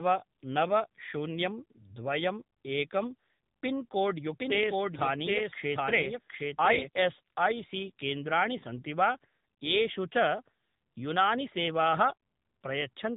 नव शून्यं द्वयम् एकं पिन्कोड्युक्ते स्थानीयक्षेत्रे ऐ एस् ऐ सी केन्द्राणि सन्ति वा येषु च युनानिसेवाः प्रयच्छन्ति